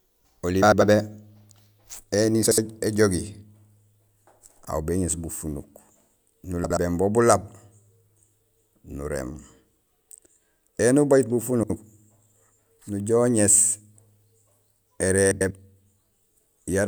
Oli babé éni sooj éjogi, aw béŋéés bufunuk, nulabéén bo bulaab nuréém, éni ubajut bufunuk, nujoow uŋéés érééb yara